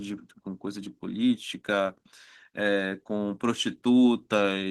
de, com coisa de política, é, com prostitutas,